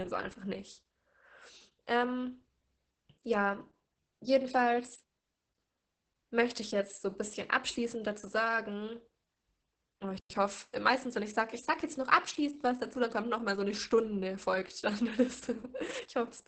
so einfach nicht. Ähm, ja, jedenfalls möchte ich jetzt so ein bisschen abschließend dazu sagen, ich hoffe, meistens, wenn ich sage, ich sage jetzt noch abschließend was dazu, dann kommt nochmal so eine Stunde, folgt dann. Das, ich hoffe, das